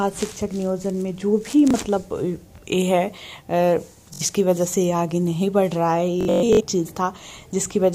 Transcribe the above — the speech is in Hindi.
बाद शिक्षक नियोजन में जो भी मतलब ये है जिसकी वजह से ये आगे नहीं बढ़ रहा है यही एक चीज़ था जिसकी वजह